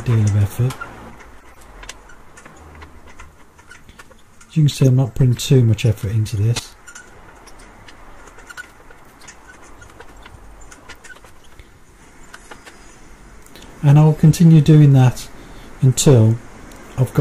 deal of effort As you can see I'm not putting too much effort into this. And I will continue doing that until I've